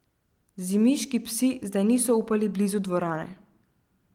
Zimiški psi zdaj niso upali blizu dvorane.